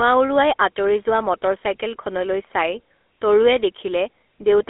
উৰুৱাই আঁতৰি যোৱা মটৰ চাইকেলখনলৈ চাই তৰুৱে দেখিলে